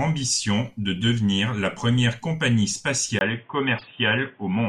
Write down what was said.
ambition de devenir la première compagnie spatiale commerciale au